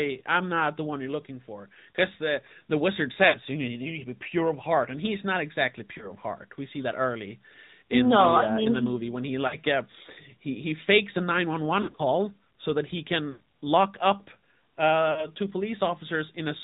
I'm not the one you're looking for." Because uh, the wizard says you need, you need, to be pure of heart, and he's not exactly pure of heart. We see that early in no, the uh, I mean... in the movie when he like uh, he he fakes a nine one one call so that he can lock up uh, two police officers in a